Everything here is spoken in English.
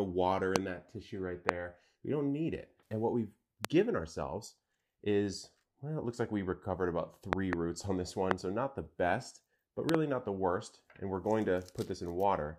water in that tissue right there. We don't need it. And what we've given ourselves is, well, it looks like we recovered about three roots on this one. So not the best, but really not the worst. And we're going to put this in water